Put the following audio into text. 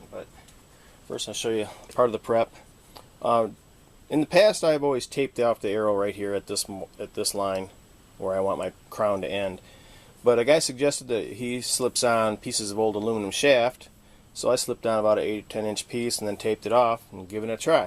but first I'll show you part of the prep. Uh, in the past I've always taped off the arrow right here at this, at this line where I want my crown to end. But a guy suggested that he slips on pieces of old aluminum shaft, so I slipped on about an 8 10 inch piece and then taped it off and given it a try.